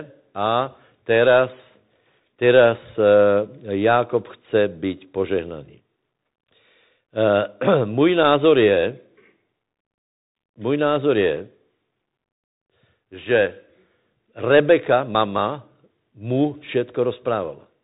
a teraz, teraz eh, Jákob chce být požehnaný. Eh, můj názor je, můj názor je, že Rebeka, mama, mu všetko rozprávala.